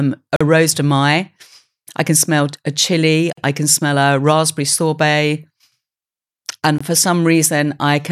a rose de mai. I can smell a chili. I can smell a raspberry sorbet. And for some reason, I